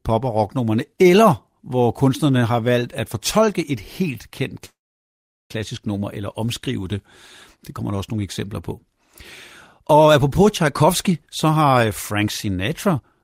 pop- og rocknummerne, eller hvor kunstnerne har valgt at fortolke et helt kendt klassisk nummer eller omskrive det. Det kommer der også nogle eksempler på. Og apropos Tchaikovsky, så har øh, Frank Sinatra